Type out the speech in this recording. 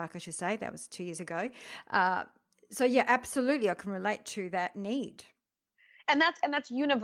I should say. That was two years ago. Uh, so, yeah, absolutely, I can relate to that need. And that's and that's universal